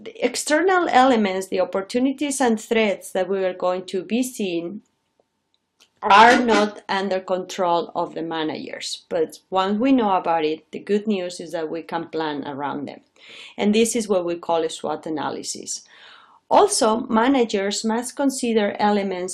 the, external elements, the opportunities and threats that we are going to be seeing are not under control of the managers. But once we know about it, the good news is that we can plan around them. And this is what we call a SWOT analysis. Also, managers must consider elements